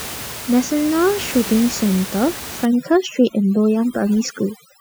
National Shooting Centre Frankel Street and Loyang Primary School